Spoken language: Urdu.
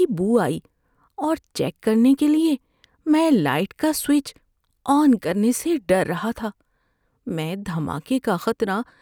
بو آئی اور چیک کرنے کے لیے میں لائٹ کا سوئچ آن کرنے سے ڈر رہا تھا۔ میں دھماکے کا خطرہ